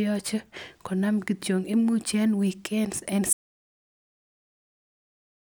sikoyoche konam kityo imuch en weekends en